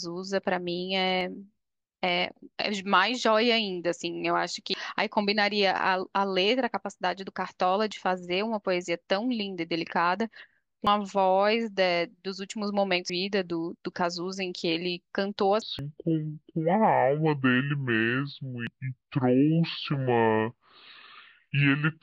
Cazuza, pra mim, é, é, é mais joia ainda, assim, eu acho que aí combinaria a, a letra, a capacidade do Cartola de fazer uma poesia tão linda e delicada, com a voz de- dos últimos momentos vida do, do Cazuza, em que ele cantou assim com, com a alma dele mesmo e, e trouxe uma. E ele